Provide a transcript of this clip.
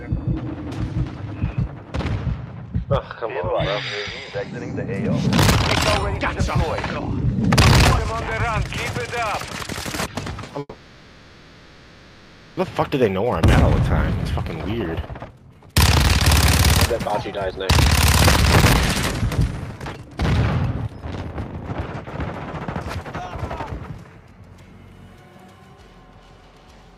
Our operator is exiting the AO. It's already gotcha. deployed. Put him on the run. Keep it up. How the fuck do they know where I'm at all the time? It's fucking weird. I bet Bashi dies next.